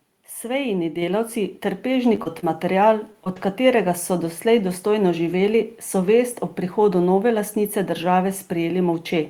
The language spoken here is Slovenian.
Sveini delavci, trpežni kot material, od katerega so doslej dostojno živeli, so vest o prihodu nove lastnice države sprejeli molče.